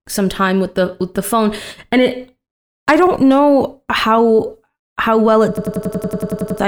some time with the with the phone. And it I don't know how how well it's sites,